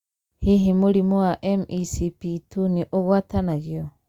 Hihi mũrimũ wa MECP2 nĩ ũgwatanagio?